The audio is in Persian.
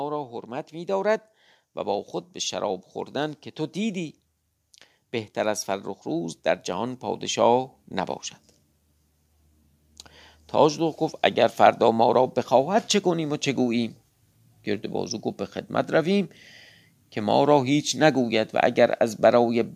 را حرمت می دارد و با خود به شراب خوردن که تو دیدی بهتر از فرخ روز در جهان پادشاه نباشد تاج دو گفت اگر فردا ما را بخواهد چه کنیم و چه گوییم گرد بازو گفت به خدمت رویم که ما را هیچ نگوید و اگر از برای